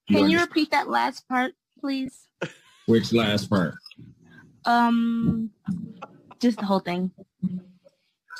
Can you repeat that last part, please? Which last part? Um, just the whole thing